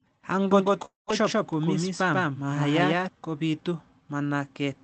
angot ko chop komie sperm maayat, kobitu managet